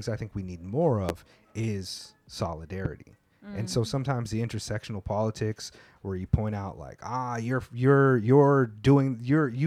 i think we need more of is solidarity mm-hmm. and so mm-hmm. sometimes the intersectional politics where you point out like ah you're you're you're doing you're you've